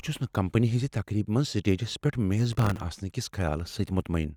چھس نہٕ کمپنی ہنٛزِ تقریبِہ منٛز سٹیجس پیٹھ میزبان آسنہٕ کِس خیالس سۭتۍ مطمعن۔